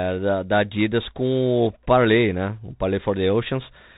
da, da Adidas com o Parley, né? O Parley for the Oceans